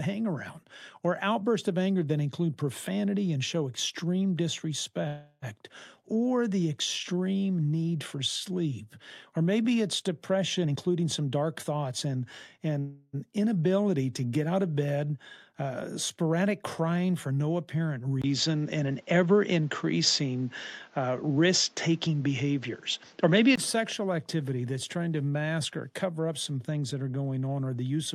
hang around, or outbursts of anger that include profanity and show extreme disrespect, or the extreme need for sleep. Or maybe it's depression, including some dark thoughts and an inability to get out of bed uh, sporadic crying for no apparent reason, and an ever increasing uh, risk taking behaviors. Or maybe it's sexual activity that's trying to mask or cover up some things that are going on, or the use